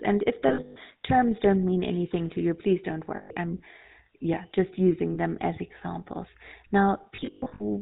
And if those terms don't mean anything to you, please don't worry. I'm yeah, just using them as examples. Now, people who